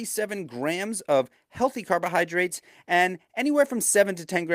37 grams of healthy carbohydrates and anywhere from 7 to 10